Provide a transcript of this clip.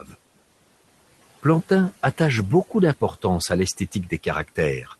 Plantin attache beaucoup d'importance à l'esthétique des caractères.